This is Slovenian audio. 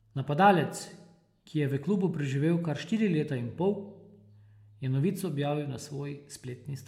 Napadalec, ki je v klubu preživel kar štiri leta in pol, je novico objavil na svoji spletni